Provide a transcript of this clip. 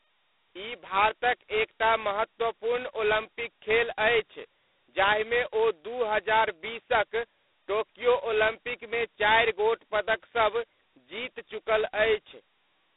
ई भारतक एक टा महत्वपूर्ण ओलम्पिक खेल अछि जाहिमे ओ दू हजार बीसकक टोक्यो ओलम्पिकमे चारि गोट पदकसब जीति चुकल अछि।